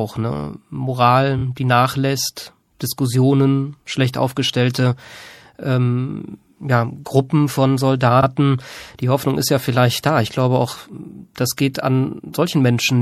auch. Ne? Moral, die nachlässt, Diskussionen, schlecht aufgestellte ähm, ja, Gruppen von Soldaten. Die Hoffnung ist ja vielleicht da. Ich glaube auch, das geht an solchen Menschen